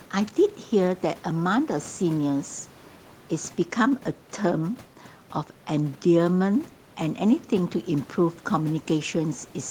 I did hear that among the seniors it's become A term of endearment and anything to improve communications is